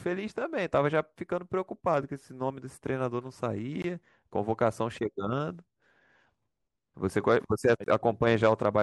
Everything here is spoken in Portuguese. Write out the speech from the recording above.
feliz também. Tava já ficando preocupado que esse nome desse treinador não saía, convocação chegando. Você, co- você acompanha já o trabalho